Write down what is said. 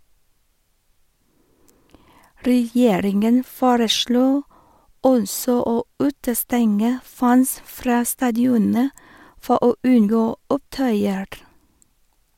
Regjeringen foreslår også å utestenge fans fra stadioner for å unngå opptøyer.